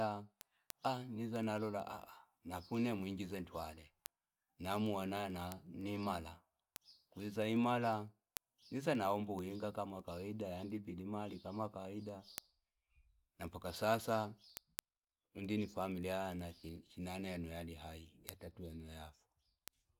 nakuizanalola twale namua naya nimara niza naomba winga yandipira mali kama kawaida mpaka sasa indini familia ya yana chinane yano yali